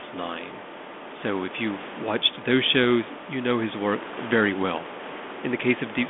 DS9, so if you've watched those shows, you know his work very well. In the case of Deep